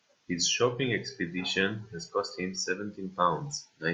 His shopping expedition had cost him seventeen pounds,